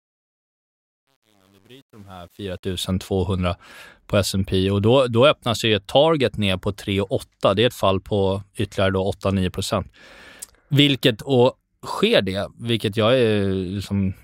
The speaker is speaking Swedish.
tror jag att det är bara en tidsfråga innan vi bryter de här 4200 på S&P och då, då öppnas ju ett target ner på 3,8. Det är ett fall på ytterligare 8-9 Vilket, och sker det, vilket jag är liksom